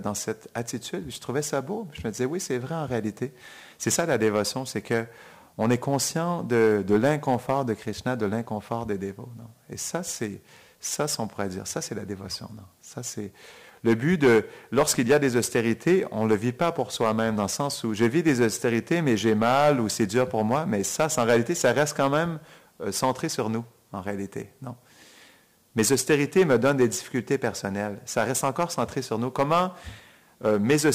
dans cette, attitude. Je trouvais ça beau. Je me disais, oui, c'est vrai en réalité. C'est ça la dévotion, c'est qu'on est conscient de, l'inconfort de Krishna, de l'inconfort des dévots. Et ça, c'est ça, on pourrait dire, ça, c'est la dévotion. Ça, c'est le but de, lorsqu'il y a des austérités, on ne le vit pas pour soi-même, dans le sens où je vis des austérités, mais j'ai mal ou c'est dur pour moi. Mais ça, en réalité, ça reste quand même euh, centré sur nous, en réalité. Non? Mes austérités me donnent des difficultés personnelles. Ça reste encore centré sur nous. Comment euh, mes